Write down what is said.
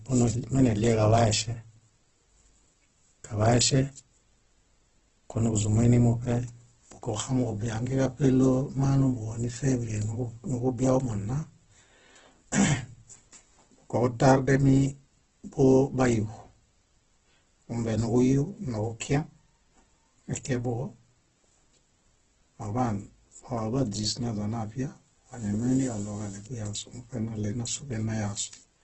meneɭieġaḃaeŝe, kaḃaeŝe konuźumbueinimuṗe bukokuxamiġubiangen káṗelo maanuḃuġo nuġubiawumo nna, koġutardemi bayu numbenuġuyu, nuġukiẽlekiembuġo oḃaan óḃaźis naźanavia, hanimoiniġaɭoġaɭeḃuyasu múṗenaɭenasuḃen naźanayasu.